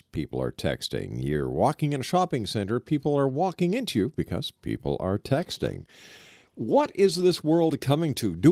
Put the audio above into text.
people are texting. You're walking in a shopping center, people are walking into you because people are texting. What is this world coming to? Do